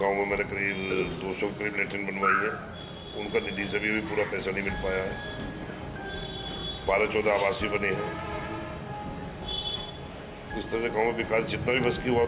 गाँव में मैंने करीब दो के करीब लेटरिन बनवाई है उनका निधि से भी अभी पूरा पैसा नहीं मिल पाया है बारह चौदह आवासीय बने हैं इस तरह से गाँव में विकास जितना भी बस की हुआ उतना